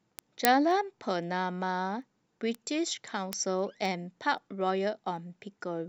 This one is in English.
Jalan Pernama British Council and Park Royal on Pickering